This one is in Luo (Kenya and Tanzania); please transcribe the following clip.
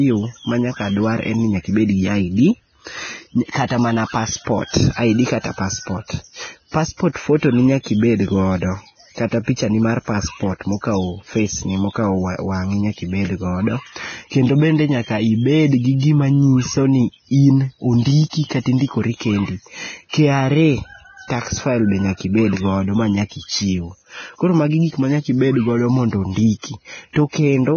ichiw manyaka dwar en ni nyaka ibed gi ID, kata mana passport. ID kata passport. passport photo ni nyaka ibed godo kata pichani mar passport mokawo face ni, mokawo wang'i, nyaka ibed godo. Kendo bende nyaka ibed gi gima nyiso ni in ondiki kata indikori kendi, KRA tax file be nyaka ibed godo ,manyaka ichiw. Koro magi gik manyaki bed godo mondo ondiki ,to kendo